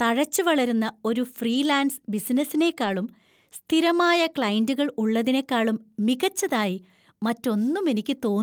തഴച്ചുവളരുന്ന ഒരു ഫ്രീലാൻസ് ബിസിനസ്സിനേക്കാളും, സ്ഥിരമായ ക്ലയന്റുകൾ ഉള്ളതിനെക്കാളും മികച്ചതായി മറ്റൊന്നും എനിക്ക്